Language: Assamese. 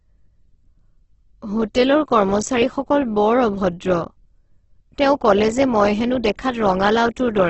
হোটেলৰ কৰ্মচাৰীসকল বৰ অভদ্ৰ। তেওঁ ক'লে যে মই হেনো দেখাত ৰঙালাওটোৰ